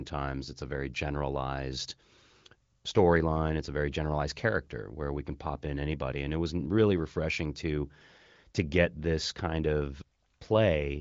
oftentimes it's a very generalized storyline. It's a very generalized character where we can pop in anybody, and it was really refreshing to to get this kind of play